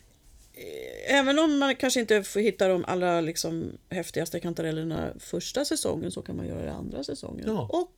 Eh, även om man kanske inte får hitta de allra liksom, häftigaste kantarellerna första säsongen så kan man göra det andra säsongen. Ja. Och